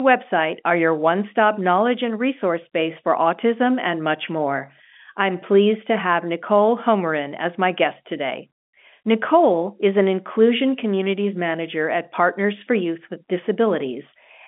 website are your one stop knowledge and resource base for autism and much more. I'm pleased to have Nicole Homerin as my guest today. Nicole is an inclusion communities manager at Partners for Youth with Disabilities